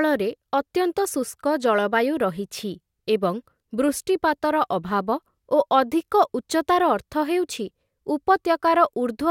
ଅତ୍ୟନ୍ତ ଶୁଷ୍କ ଜଳବାୟୁ ରହିଛି, ଏବଂ ବୃଷ୍ଟିପାତର ଅଭାବ ଓ ଅଧିକ ଉଚ୍ଚତାର ଅର୍ଥ ହେଉଛି ଉପତ୍ୟକାର